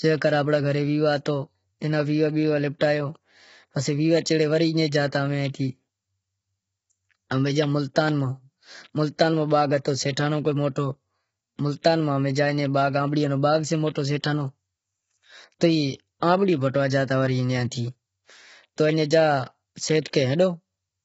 ہتو او نمٹائے پسے امیں گیا ملتان میں سیٹھاں رو کو باغ ہتو موٹو سیٹھاں رو تو ایئاں تھی آنبڑیاں پٹوا جاتا سیٹھ کہے ہلو